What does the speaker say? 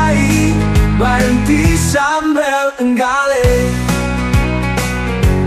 baik Berhenti sambil enggale